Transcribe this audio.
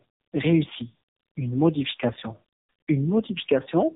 réussi… une modification. Une modification?